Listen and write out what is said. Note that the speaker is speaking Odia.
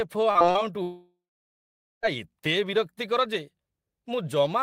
ଆମାଉଣ୍ଟ ଏତେ ବିରକ୍ତିକର ଯେ ମୁଁ ଜମା